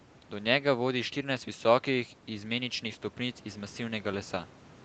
Do njega vodi štirinajst visokih, izmeničnih stopnic iz masivnega lesa.